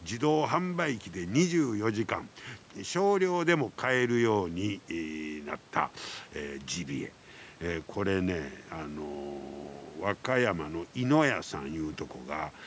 自動販売機で24時間少量でも買えるようになった、えー、ジビエ、えー、これねあのー和歌山の井屋さんいうとこが、